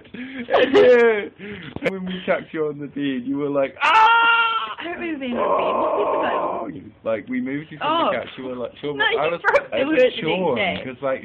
It hurt! when we touched you on the bed, you were like, ah! I don't remember being on the bed. What's this about? Oh, bed. Like we moved you from oh. the couch. You were like, Sean. No, I was, broke it, it was Sean because like